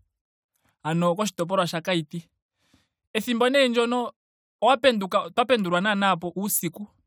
Ano koshitopolwa sha kaiti. Ethimbo ndee ndyoka owa penduka otwa pendulwa naana uusiku.